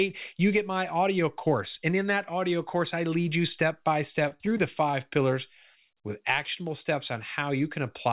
You get my audio course. And in that audio course, I lead you step by step through the five pillars with actionable steps on how you can apply